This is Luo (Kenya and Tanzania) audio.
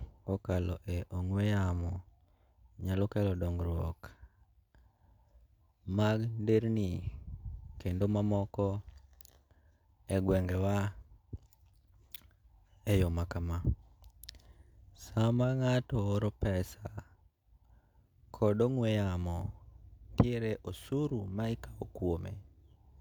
kokalo e ong'we yamo nyalo kelo dongruok mag nderni kendo mamoko e gwenge wa e yo ma kama. Sama ng'ato oro pesa kod ong'we yamo, ntiere osuru ma ikawo kuome.